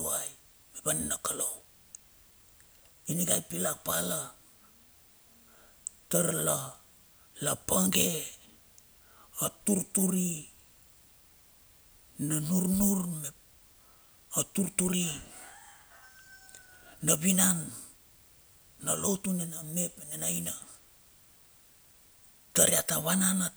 luluai ap nina kalau ninga ipilak pa la tar la page aturturi na nurnur, aturturi na vinan, na lotu nina me ap aina tar ia ta vanan